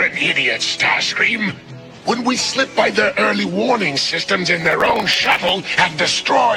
an idiot, Starscream. When we slip by their early warning systems in their own shuttle and destroy